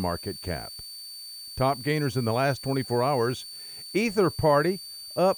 market cap. Top gainers in the last 24 hours Ether Party up